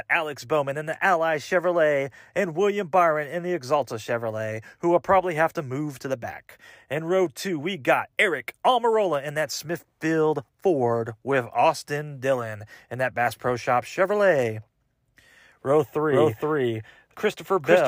Alex Bowman in the Ally Chevrolet and William Byron in the Axalta Chevrolet, who will probably have to move to the back. In row two, we got Aric Almirola in that Smithfield Ford with Austin Dillon in that Bass Pro Shop Chevrolet. Row three, Christopher